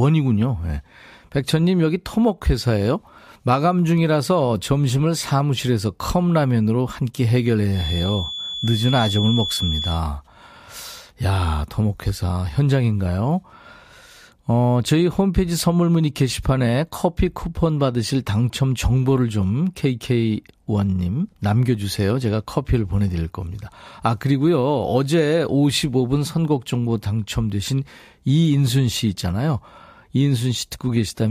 KK1이군요. 네. 예. 백천님 여기 토목회사예요. 마감 중이라서 점심을 사무실에서 컵라면으로 한 끼 해결해야 해요. 늦은 아점을 먹습니다. 야, 토목회사 현장인가요? 어, 저희 홈페이지 선물 문의 게시판에 커피 쿠폰 받으실 당첨 정보를 좀 KK1님 남겨주세요. 제가 커피를 보내드릴 겁니다. 아, 그리고요. 어제 55분 선곡 정보 당첨되신 이인순 씨 있잖아요. 이인순 씨 듣고